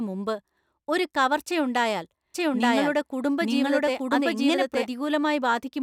മുമ്പ് ഒരു കവർച്ച ഉണ്ടായാൽ നിങ്ങളുടെ കുടുംബജീവിതത്തെ അത് എങ്ങനെ പ്രതികൂലമായി ബാധിക്കുമെന്ന്